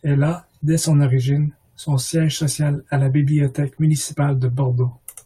Elle a, dès son origine, son siège social à la Bibliothèque municipale de Bordeaux.